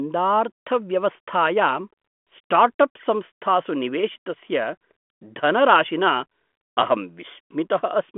मन्दार्थव्यवस्थायां start up संस्थासु निवेशितस्य धनराशिना अहं विस्मितः अस्मि।